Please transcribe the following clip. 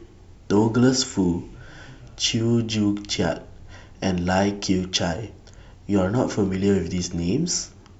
Douglas Foo Chew Joo Chiat and Lai Kew Chai YOU Are not familiar with These Names